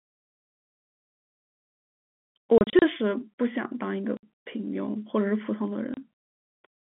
我确实不想当一个平庸或者是普通的人，